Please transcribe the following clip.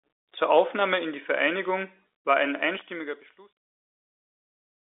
Zur Aufnahme in die Vereinigung war ein einstimmiger Beschluss aller Mitglieder erforderlich.